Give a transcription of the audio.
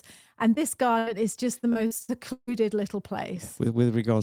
and this garden is just the most secluded little place. With, with regards